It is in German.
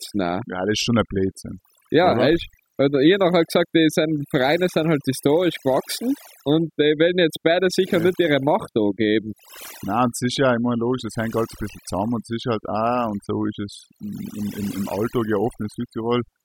Ja, das ist schon ein Blödsinn. Ja, oder? Heißt, ihr nachher gesagt, die sind, Vereine sind halt historisch gewachsen und die werden jetzt beide sicher ja. nicht ihre Macht angeben. Nein, es ist ja immer logisch, das hängt alles ein bisschen zusammen und es ist halt auch, und so ist es in, in, im Alltag ja oft in Südtirol,